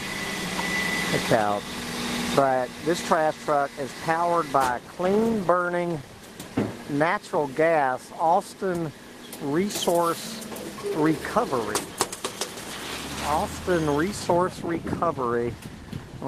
a couch. But this trash truck is powered by clean burning natural gas, Austin Resource Recovery. Austin Resource Recovery